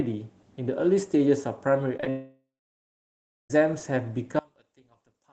in the early stages of primary exams have become a thing of the past